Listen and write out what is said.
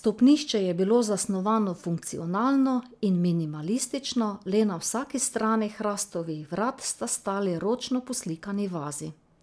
Stopnišče je bilo zasnovano funkcionalno in minimalistično, le na vsaki strani hrastovih vrat sta stali ročno poslikani vazi.